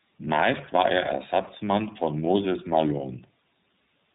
Meist war er Ersatzmann von Moses Malone.